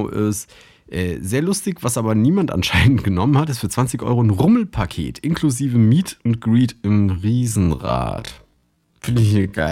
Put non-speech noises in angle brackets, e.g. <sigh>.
ist. Äh, sehr lustig, was aber niemand <laughs> anscheinend genommen hat, ist für 20 Euro ein Rummelpaket, inklusive Meet and Greet im Riesenrad. Finde ich eine